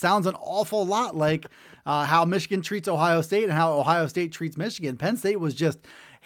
sounds an awful lot like uh, how Michigan treats Ohio State and how Ohio State treats Michigan. Penn State was just